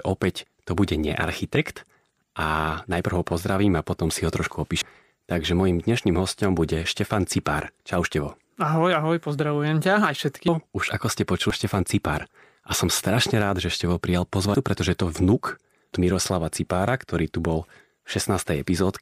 opäť to bude nearchitekt a najprv ho pozdravím a potom si ho trošku opíšeme. Takže mojim dnešným hostom bude Štefan Cipár. Čau Števo. Ahoj, ahoj, pozdravujem ťa aj všetkých. Števo, už ako ste počuli, Štefan Cipár. A som strašne rád, že Števo prijal pozvanie tu, pretože je to vnuk Miroslava Cipára, ktorý tu bol 16. epizódke